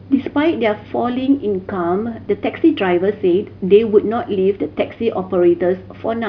despite their falling income the taxi drivers said they would not leave the taxi operators for